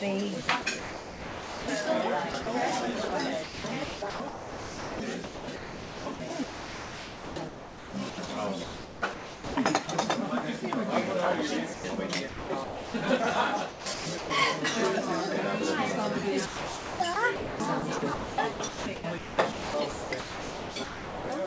bee. She